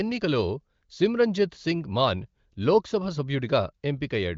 ఎన్నికలో సిమ్రంజిత్ సింగ్ మాన్ లోక్ సభ సభ్యుడుగా ఎంపికయ్యాడు.